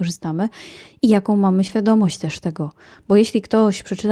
wykorzystamy i jaką mamy świadomość też tego. Bo jeśli ktoś przeczytał